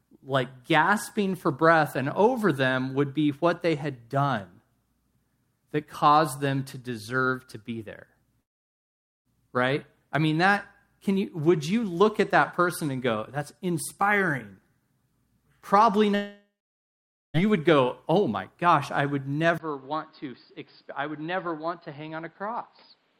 like gasping for breath, and over them would be what they had done that caused them to deserve to be there. Right? I mean, that can you would you look at that person and go, that's inspiring? Probably You would go, "Oh my gosh, I would never want to I would never want to hang on a cross."